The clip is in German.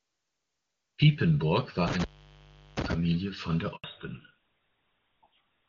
Piepenburg war Familie von der Osten.